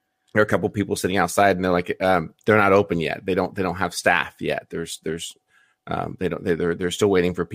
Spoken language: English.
there are a couple people sitting outside and they're like, um, they're not open yet. They don't, they don't have staff yet. There's, there's, um, they don't, they're, they're still waiting for